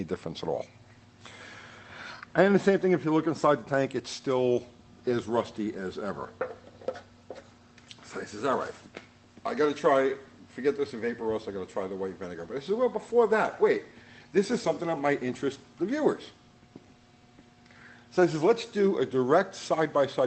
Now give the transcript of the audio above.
difference at all. And the same thing if you look inside the tank, it's still as rusty as ever. So I says, all right, I gotta try forget this rust. I gotta try the white vinegar. But I said, well, before that, wait, this is something that might interest the viewers. So I says, let's do a direct side-by-side